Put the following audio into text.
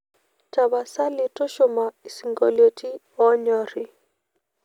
tapasali tushuma siongoliotin onyori